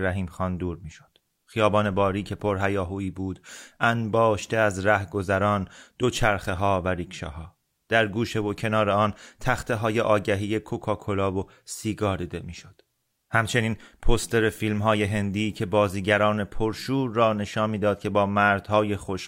رحیم خان دور میشد خیابان باری که پر هیاهویی بود انباشته از ره گذران دو چرخه ها و ریکشه ها در گوشه و کنار آن تخته های آگهی کوکاکولا و سیگار دیده شد همچنین پستر فیلم های هندی که بازیگران پرشور را نشان میداد که با مردهای خوش